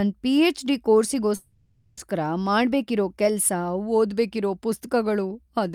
ನನ್ ಪಿಎಚ್‌.ಡಿ. ಕೋರ್ಸಿಗೋಸ್ಕರ ಮಾಡ್ಬೇಕಿರೋ ಕೆಲ್ಸ, ಓದ್ಬೇಕಿರೋ ಪುಸ್ತಕಗಳು